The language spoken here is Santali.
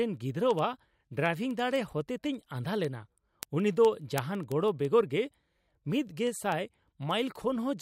ᱜᱤᱫᱽᱨᱟᱹᱣᱟᱜ ᱰᱨᱟᱭᱵᱷᱤᱝ ᱫᱟᱲᱮ ᱦᱚᱛᱮᱛᱮᱧ ᱟᱸᱫᱷᱟ ᱞᱮᱱᱟ ᱾ ᱩᱱᱤ ᱫᱚ ᱡᱟᱦᱟᱱ ᱜᱚᱲᱚ ᱵᱮᱜᱚᱨ ᱜᱮ ᱑᱐᱐᱐ ᱢᱟᱭᱤᱞ ᱠᱷᱚᱱᱦᱚᱸ